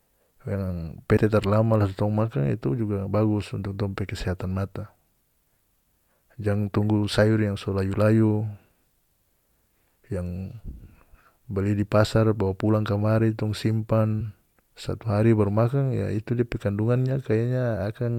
Pete tar lama langsung tong makan itu juga bagus untuk tong pe kesehatan mata jang tunggu sayor yang so layu-layu yang beli di pasar bawa pulang kamari tong simpan satu hari baru makan ya itu depe kandungannya kaya akan